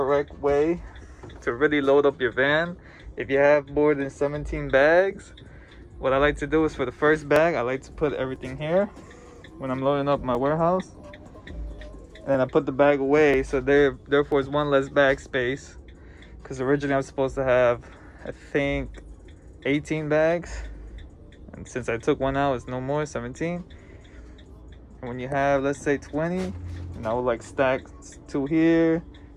correct way to really load up your van. If you have more than 17 bags, what I like to do is for the first bag, I like to put everything here when I'm loading up my warehouse. And I put the bag away, so there therefore is one less bag space. Because originally I was supposed to have, I think, 18 bags. And since I took one out, it's no more, 17. And when you have, let's say 20, and I would like stack two here,